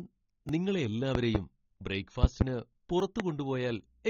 നിങ്ങളെ എല്ലാവരെയും ബ്രെയിക്ക്ഫാസ്റ്റിന് പുറത്ത് കൊണ്ടുപോയാൽ